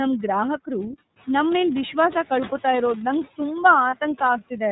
‌ನಮ್ ಗ್ರಾಹಕ್ರು ನಮ್ಮೇಲ್ ವಿಶ್ವಾಸ ಕಳ್ಕೋತ ಇರೋದು ನಂಗ್ ತುಂಬಾ ಆತಂಕ ಆಗ್ತಿದೆ.